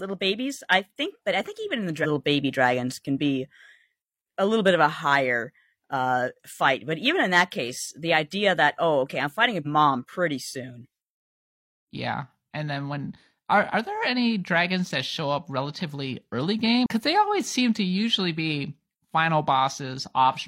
little babies. I think, but I think even in the little baby dragons can be a little bit of a higher uh, fight. But even in that case, the idea that oh, okay, I'm fighting a mom pretty soon. Yeah, and then when are are there any dragons that show up relatively early game, because they always seem to usually be final bosses, optional